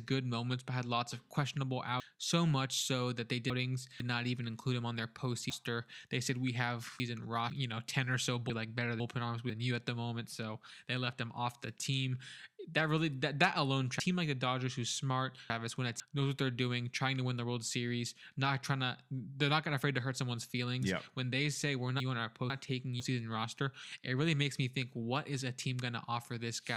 good moments, but had lots of questionable outings. So much so that they did not even include him on their postseason roster. They said we have you know ten or so bullpen arms we like better than you at the moment, so they left him off the team. That really that that alone, Travis. When a team like the Dodgers, who's smart, knows what they're doing, trying to win the World Series, not trying to, they're not gonna afraid to hurt someone's feelings. Yep. When they say we're not taking you on our postseason roster, it really makes me think: what is a team going to offer this